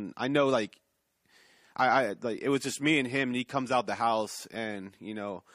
I know like I, I, like it was just me and him, and he comes out the house, and you know,